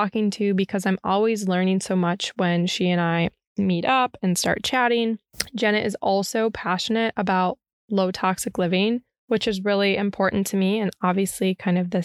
talking to because I'm always learning so much when she and I meet up and start chatting. Jenna is also passionate about low toxic living, which is really important to me and obviously kind of the